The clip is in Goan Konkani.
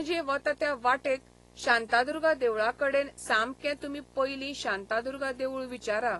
पणजे वता त्या वाटेक शांतादुर्गा देवळा कडेन सामकें तुमी पयलीं शांतादुर्गा देवूळ विचारा.